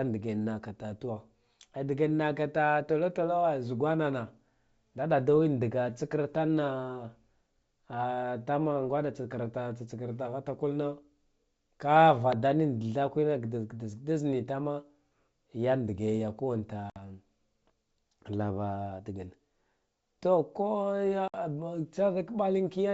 yan dige naka tuwagh dige naka totolowe zigwanna na da dadain diga tsukiritanna a tama ngwada tsikirita ghatakul na tama ngwada tsikirita ghatakul na ka vadanin da thakwine gidiz gidiz niya tama yan dige yaku te lava budina to ko ya tsa zak balin